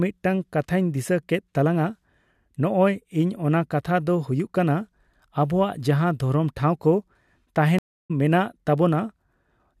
ᱟᱨᱢᱤᱫᱴᱟᱝ ᱠᱟᱛᱷᱟᱧ ᱫᱤᱥᱟᱹ ᱠᱮᱫ ᱛᱟᱞᱟᱝᱟ ᱱᱚᱜᱚᱭ ᱤᱧ ᱚᱱᱟ ᱠᱟᱛᱷᱟ ᱫᱚ ᱦᱩᱭᱩᱜ ᱠᱟᱱᱟ ᱟᱵᱚᱣᱟᱜ ᱡᱟᱦᱟᱸ ᱫᱷᱚᱨᱚᱢ ᱴᱷᱟᱣᱠᱚ ᱛᱟᱦᱮᱱᱠᱚ ᱢᱮᱱᱟᱜ ᱛᱟᱵᱚᱱᱟ